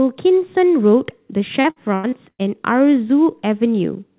Wilkinson Road The Chevrons and Aroozoo Avenue